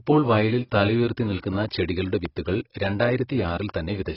ഇപ്പോൾ വയലിൽ തലയുയർത്തി നിൽക്കുന്ന ചെടികളുടെ വിത്തുകൾ രണ്ടായിരത്തിയാറിൽ തന്നെ